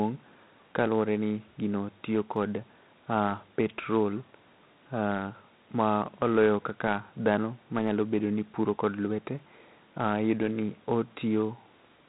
kaluwore ni gino tiyo kod ah petrol ah ma oloyo kaka dhano manyalo bedo ni puro kod lwete inyalo yudo ni